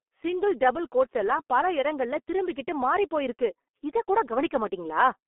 Single, double quotes எல்லாம் பல இடங்கள்ள திரும்பிகிட்டு மாறிப் போய் இருக்கு... இதக்கூட கவனிக்கமாட்டீங்களா?